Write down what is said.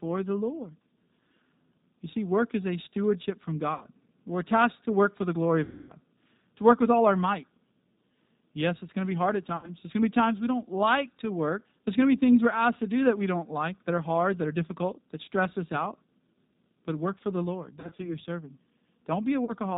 for the Lord. You see, work is a stewardship from God. We're tasked to work for the glory of to work with all our might. Yes, it's going to be hard at times. There's going to be times we don't like to work. There's going to be things we're asked to do that we don't like, that are hard, that are difficult, that stress us out. But work for the Lord. That's who you're serving. Don't be a workaholic.